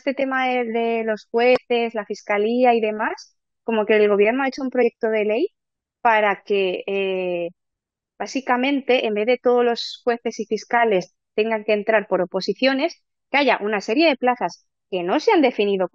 este tema de, de los jueces, la fiscalía y demás, como que el gobierno ha hecho un proyecto de ley para que eh, básicamente, en vez de todos los jueces y fiscales tengan que entrar por oposiciones, que haya una serie de plazas que no se han definido